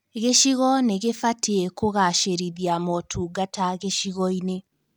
Gĩcigo nĩ gībatiĩ kũgacĩrithia motungata gĩcigo-inĩ